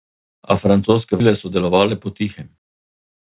A francoske sile so delovale po tihem.